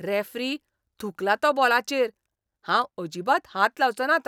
Referee, थुंकला तो बॉलाचेर. हांव अजिबात हात लावचोंना आतां